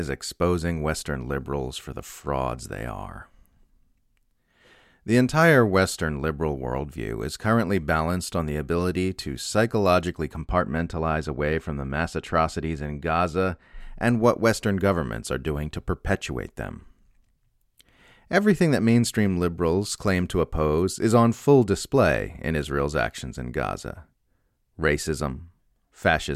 is exposing Western liberals for the frauds they are. The entire Western liberal worldview is currently balanced on the ability to psychologically compartmentalize away from the mass atrocities in Gaza and what Western governments are doing to perpetuate them. Everything that mainstream liberals claim to oppose is on full display in Israel's actions in Gaza racism, fascism,